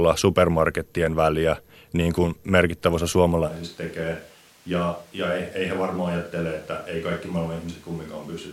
supermarkettien väliä, niin kuin merkittävässä suomalaisista tekee. Ja, ja ei, ei he varmaan ajattele, että ei kaikki maailman ihmiset kumminkaan pysty